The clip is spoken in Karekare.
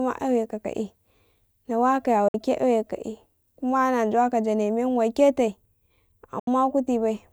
dowe ka' kai na wakeya waike dawe kaka'i hma na jawaka janemen waiko te, amman ka ti bai